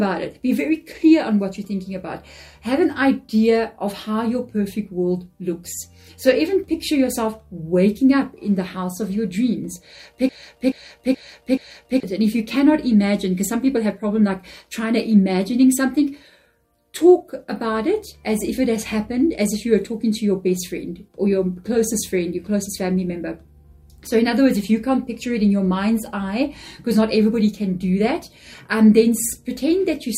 about it. Be very clear on what you're thinking about. Have an idea of how your perfect world looks. So even picture yourself waking up in the house of your dreams. Picture it. And if you cannot imagine, because some people have problem like trying to imagining something, talk about it as if it has happened, as if you were talking to your best friend or your closest friend, your closest family member. So in other words, if you can't picture it in your mind's eye, because not everybody can do that, um, then pretend that you're